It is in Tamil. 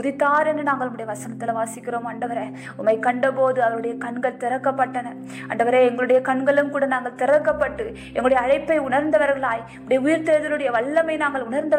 குதித்தார் என்று நாங்கள் உடைய வசனத்தில் வாசிக்கிறோம் ஆண்டவரே உமை கண்டபோது அவருடைய கண்கள் திறக்கப்பட்டன ஆண்டவரே எங்களுடைய கண்களும் கூட நாங்கள் திறக்கப்பட்டு எங்களுடைய அழைப்பை உணர்ந்தவர்களாய் உடைய உயிர் தேர்தலுடைய வல்லமை நாங்கள்